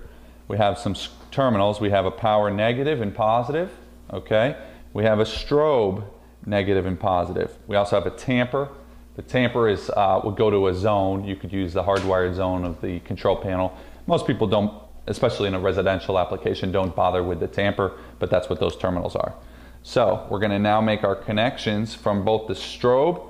we have some terminals. We have a power negative and positive, okay? We have a strobe negative and positive. We also have a tamper. The tamper is uh, would go to a zone. You could use the hardwired zone of the control panel. Most people don't, especially in a residential application, don't bother with the tamper, but that's what those terminals are. So we're gonna now make our connections from both the strobe